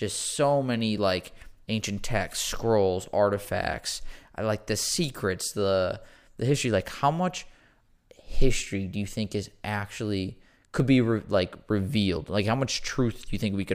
Just so many like ancient texts, scrolls, artifacts. I like the secrets, the the history. Like how much history do you think is actually could be re- like revealed? Like how much truth do you think we could